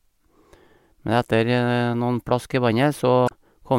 Men etter noen plask i vannet så